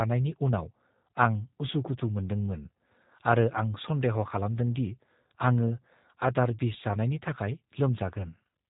जानायनि उनाव आं उसुखुथु मोन्दोंमोन आरो आं सनदेह' खालामदों दि आंङो आदार बिस जानायनि थाखाय लोमजागोन।